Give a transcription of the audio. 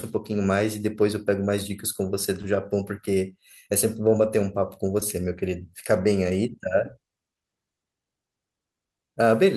um pouquinho mais e depois eu pego mais dicas com você do Japão, porque é sempre bom bater um papo com você, meu querido. Fica bem aí, tá? Ah,